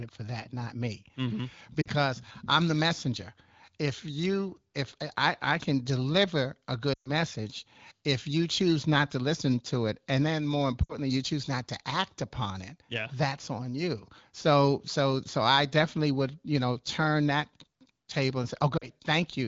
for that, not me, mm-hmm. because I'm the messenger if you if I, I can deliver a good message if you choose not to listen to it and then more importantly you choose not to act upon it yeah that's on you so so so i definitely would you know turn that table and say oh great thank you